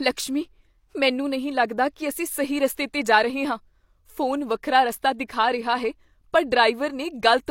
ਲਕਸ਼ਮੀ, ਮੈਂ ਨਹੀਂ ਲੱਗਦਾ ਕੀ ਅਸੀਂ ਸਹੀ ਰਸਤੇ 'ਤੇ ਜਾ ਰਹੇ ਹਾਂ। ਫੋਨ ਵੱਖਰਾ ਰਸਤਾ ਦਿਖਾ ਰਿਹਾ ਹੈ ਪਰ ਡਰਾਈਵਰ ਨੇ ਗ਼ਲਤ